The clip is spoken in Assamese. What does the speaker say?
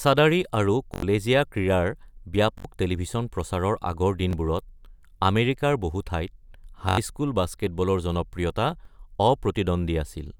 পেচাদাৰী আৰু কলেজীয়া ক্ৰীড়াৰ ব্যাপক টেলিভিছন প্ৰচাৰৰ আগৰ দিনবোৰত আমেৰিকাৰ বহু ঠাইত হাইস্কুল বাস্কেটবলৰ জনপ্ৰিয়তা অপ্ৰতিদ্বন্দ্বী আছিল।